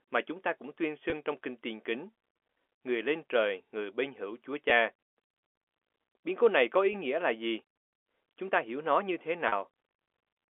mà chúng ta cũng tuyên xưng trong kinh tiền kính người lên trời, người bên hữu Chúa Cha. Biến cố này có ý nghĩa là gì? Chúng ta hiểu nó như thế nào?